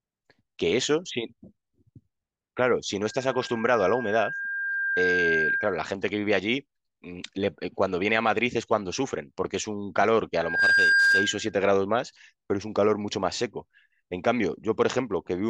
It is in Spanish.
Que eso, sí, claro, si no estás acostumbrado a la humedad, eh, claro, la gente que vive allí, mm, le- eh, cuando viene a Madrid es cuando sufren, porque es un calor que a lo mejor hace 6 o 7 grados más, pero es un calor mucho más seco. En cambio, yo, por ejemplo, que vivo